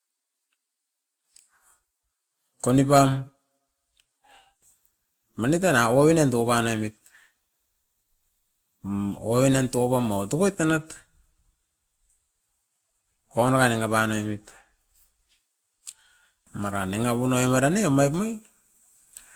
Konipam manit ena oinon doko panoimit, mm oinon toupam o tokoit tanat kua nanga danga panoimit. Maran nanga puroi omara ne, omait ne